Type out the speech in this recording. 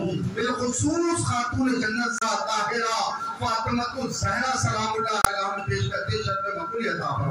بالخصوص خاتون جنت طاہرہ فاطمہ کو زہرہ سلام اللہ بارگاہ میں پیش کرتے ہیں شرف مقبول عطا